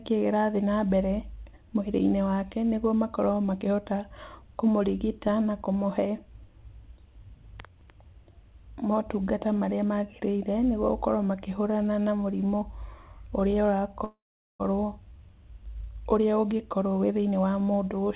nĩkĩĩ gĩrathiĩ na mbere mwĩrĩ-ini wake, nĩguo makorwo makĩhota kũmũrigita na kũmũhe motungata marĩa magĩrĩire nĩguo kũhũrana na mũrimũ ũrĩa ũrakorwo, ũrĩa ũngĩkorwo wĩ thĩinĩ wa mũndũ